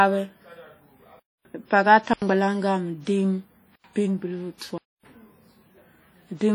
parde atagbalaga dimo bini tua teri